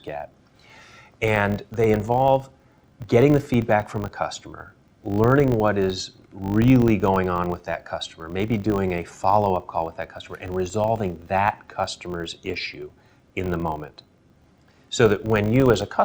get and they involve getting the feedback from a customer, learning what is really going on with that customer, maybe doing a follow up call with that customer, and resolving that customer's issue in the moment. So that when you, as a